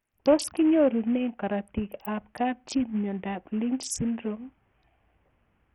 tos kinyorune karatik ab kapchii miondop Lynch syndrome